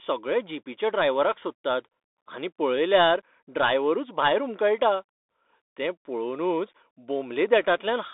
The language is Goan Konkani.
सगळे जीपीच्या ड्रायव्हराक सोदतात आनी पळयल्यार ड्रायव्हरूच भायर हुमकळटा. तें पळोवनूच बोमले देंठांतल्यान